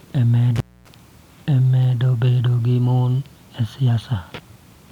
E medo bedo gi mon e siasa,